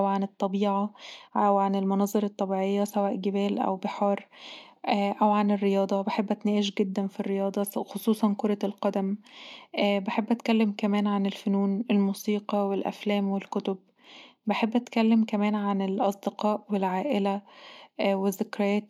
عن الطبيعه، او عن المناظر الطبيعية سواء جبال او بحار او عن الرياضه، بحب اتناقش جدا في الرياضه وخصوصا كرة القدم بحب اتكلم كمان عن الفنون الموسيقي والافلام والكتب، بحب اتكلم كمان عن الأصدقاء والعائله وذكرياتي